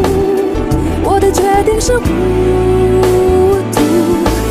我的决定是糊涂。